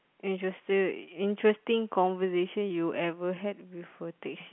interested interesting conversation you ever had with a taxi